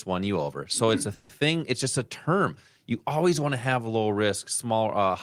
won you over so it's a thing it's just a term you always want to have low risk, small, uh,